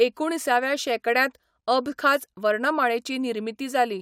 एकुणिसाव्या शेंकड्यांत अबखाझ वर्णमाळेची निर्मिती जाली.